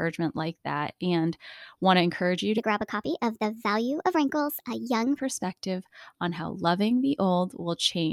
encouragement like that and want to encourage you to grab a copy of The Value of Wrinkles, a young perspective on how loving the old will change